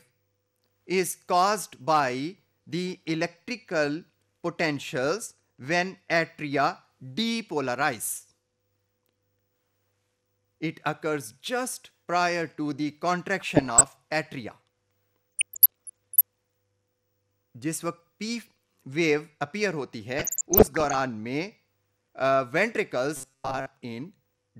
Is caused by the electrical potentials when atria depolarize. It occurs just prior to the contraction of atria. जिस वक्त P wave appear होती है उस दौरान में वेंट्रिकल्स आर इन